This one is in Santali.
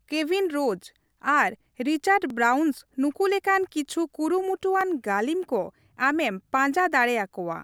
ᱠᱮᱵᱷᱤᱱ ᱨᱳᱡᱽ ᱟᱨ ᱨᱤᱪᱟᱨᱰ ᱵᱨᱟᱱᱥᱚᱱ ᱱᱩᱠᱩ ᱞᱮᱠᱟᱱ ᱠᱤᱪᱷᱩ ᱠᱩᱨᱩᱢᱩᱴᱩᱣᱟᱱ ᱜᱟᱹᱞᱤᱢ ᱠᱚ ᱟᱢᱮᱢ ᱯᱟᱸᱡᱟ ᱫᱟᱲᱮ ᱟᱠᱚᱣᱟ ᱾